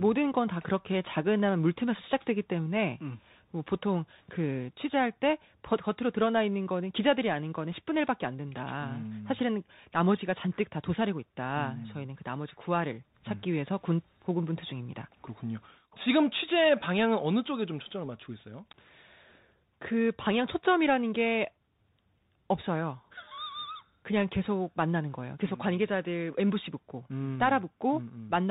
모든 건 다 그렇게 작은 물틈에서 시작되기 때문에 음. 뭐 보통 그 취재할 때 겉으로 드러나 있는 거는 기자들이 아는 거는 10분의 1밖에 안 된다. 음. 사실은 나머지가 잔뜩 다 도사리고 있다. 음. 저희는 그 나머지 구화를 음. 찾기 음. 위해서 군, 고군분투 중입니다. 그렇군요. 지금 취재 방향은 어느 쪽에 좀 초점을 맞추고 있어요? 그 방향 초점이라는 게 없어요. 그냥 계속 만나는 거예요. 계속 음. 관계자들 엠부시 붙고 음, 음. 따라 붙고 음, 음. 만나기